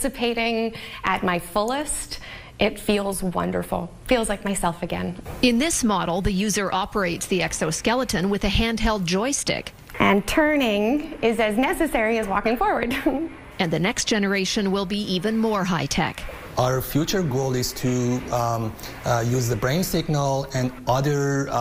participating at my fullest. It feels wonderful. Feels like myself again. In this model, the user operates the exoskeleton with a handheld joystick. And turning is as necessary as walking forward. and the next generation will be even more high tech. Our future goal is to um, uh, use the brain signal and other